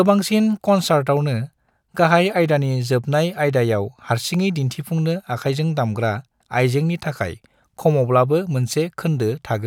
गोबांसिन कनसार्टावनो, गाहाय आइदानि जोबनाय आइदायाव हारसिङै दिन्थिफुंनो आखायजों दामग्रा आइजेंनि थाखाय खमावब्लाबो मोनसे खोन्दो